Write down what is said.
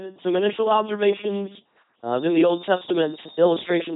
headed. Some initial observations, uh, then the Old Testament illustrations